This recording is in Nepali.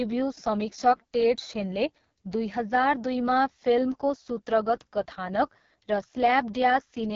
रिभ्यू समीक्षक टेड सेनले दुई हजार दुईमा फिल्मको सूत्रगत कथानक र ''स्ल्यापड्यास''